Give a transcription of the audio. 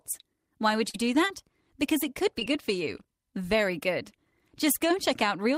Why would you do that? Because it could be good for you. Very good. Just go check out